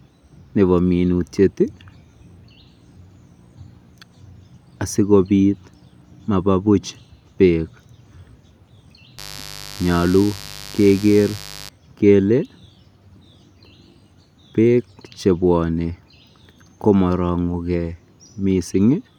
nebo minutiet asikobiit maba buuch beek. Nyoolu keker kele beek chebwone komorong'ukei mising